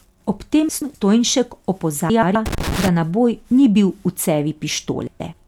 Ob tem Stojnšek opozarja, da naboj ni bil v cevi pištole.